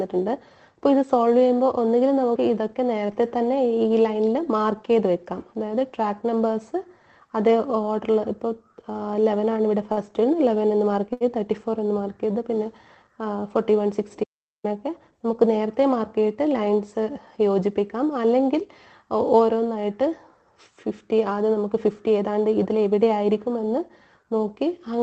തന്നിട്ടുണ്ട് അപ്പോൾ ഇത് സോൾവ് ചെയ്യുമ്പോൾ ഒന്നുകിൽ നമുക്ക് ഇതൊക്കെ നേരത്തെ തന്നെ ഈ ലൈനിൽ മാർക്ക് ചെയ്ത് വെക്കാം അതായത് ട്രാക്ക് നമ്പേഴ്സ് അതേ ഓർഡറിൽ ഇപ്പോൾ ലെവനാണ് ഇവിടെ ഫസ്റ്റ് ലെവൻ എന്ന് മാർക്ക് ചെയ്ത് തേർട്ടി ഫോർ എന്ന് മാർക്ക് ചെയ്ത് പിന്നെ ഫോർട്ടി വൺ സിക്സ്റ്റി അങ്ങനെയൊക്കെ നമുക്ക് നേരത്തെ മാർക്ക് ചെയ്തിട്ട് ലൈൻസ് യോജിപ്പിക്കാം അല്ലെങ്കിൽ ഓരോന്നായിട്ട് ഫിഫ്റ്റി ആദ്യം നമുക്ക് ഫിഫ്റ്റി ഏതാണ്ട് ഇതിൽ എവിടെയായിരിക്കുമെന്ന് നോക്കി